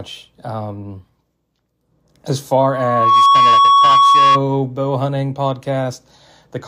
notch. Um, as far as just kind of like a talk show, bow hunting podcast, the